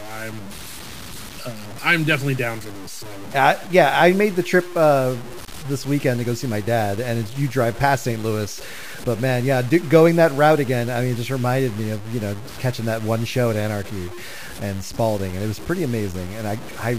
I'm uh, I'm definitely down for this. So uh, yeah, I made the trip uh, this weekend to go see my dad, and you drive past St. Louis, but man, yeah, going that route again. I mean, it just reminded me of you know catching that one show at Anarchy and Spalding, and it was pretty amazing. And I I